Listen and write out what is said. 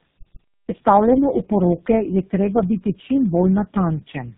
sestavljanju oporoke je treba biti čim bolj natančen.